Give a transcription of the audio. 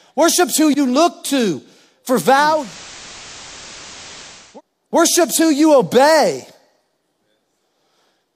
Worship's who you look to for value. Worship's who you obey.